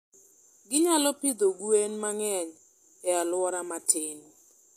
Ginyalo pidho gwen mang'eny e alwora matin.